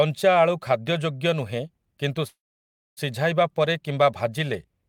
କଞ୍ଚା ଆଳୁ ଖାଦ୍ୟଯୋଗ୍ୟ ନୁହେଁ କିନ୍ତୁ ସିଝାଇବା ପରେ କିମ୍ବା ଭାଜିଲେ